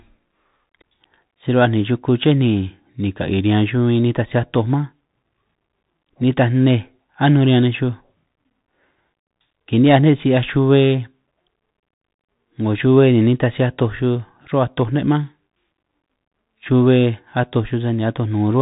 si ruhuaj ni yuku ché niin ni ka'i riñan xuj huin nitaj si atoj mánj, nitaj nnej anún riñan nej xuj, kini'hiaj ne' si 'hiaj yuhue 'ngo yuhue ni nitaj si atoj xuj rún' atoj ne' mánj, yuhue atoj xuj sani atoj nun ruhua